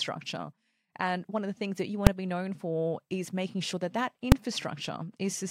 infrastructure. And one of the things that you want to be known for is making sure that that infrastructure is